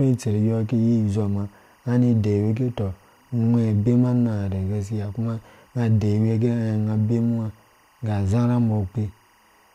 itser yɔɔ yi izɔma ungani deyiwe ugɛ tɔ ungwɛ̃ abema una ha degeskiya kuma unga adeyiwe gɛ ɛh unga abema ga uzarhu umbɔ kpi